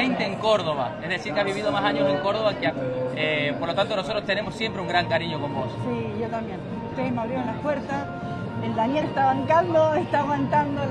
20 en Córdoba. Es decir, que ha vivido más años en Córdoba que Eh, por lo tanto, nosotros tenemos siempre un gran cariño con vos. Sí, yo también. Ustedes me abrieron las puertas el Daniel me está bancando, está aguantando,